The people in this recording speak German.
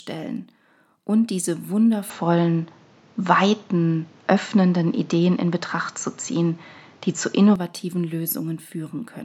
stellen und diese wundervollen, weiten, öffnenden Ideen in Betracht zu ziehen, die zu innovativen Lösungen führen können.